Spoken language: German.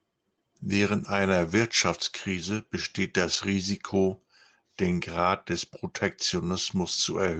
Während einer Wirtschaftskrise besteht das Risiko, den Grad des Protektionismus zu